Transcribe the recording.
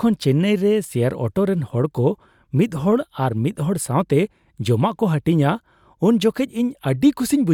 ᱪᱮᱱᱱᱟᱭ ᱨᱮ share auto ᱨᱮᱱ ᱦᱚᱲᱠᱚ ᱢᱤᱫ ᱦᱚᱲ ᱟᱨ ᱢᱤᱫ ᱦᱚᱲ ᱥᱟᱣᱛᱮ ᱡᱚᱢᱟᱜ ᱠᱚ ᱦᱟᱹᱴᱤᱧᱟ ᱩᱱ ᱡᱚᱠᱷᱮᱱ ᱤᱧ ᱟᱹᱰᱤ ᱠᱩᱥᱤᱧ